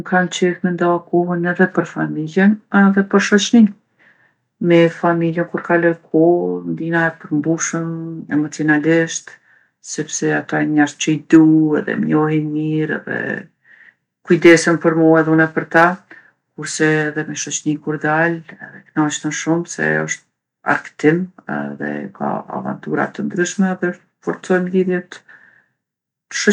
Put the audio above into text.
kam qejf me nda kohën edhe për familjen edhe për shoqni. Me familje kur kaloj kohë ndihna e përmbushun emocionalisht, sepse ata janë njerz që i du edhe m'njohin mirë edhe kujdesen për mu edhe une për ta. Kurse edhe me shoqni kur dal edhe knaqna shumë se osht argtim edhe ka avantura t'ndryshme edhe forcojmë lidhjet